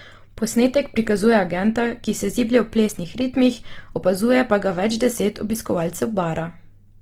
Posnetek prikazuje agenta, kako se ziblje v plesnih ritmih, opazuje pa ga več deset obiskovalcev bara.